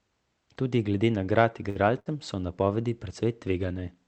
Tudi glede nagrad igralcem so napovedi precej tvegane.